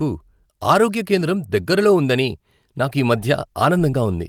ఆరోగ్య కేంద్రం దగ్గరలో ఉందని నాకు ఈ మధ్య ఆనందంగా ఉంది.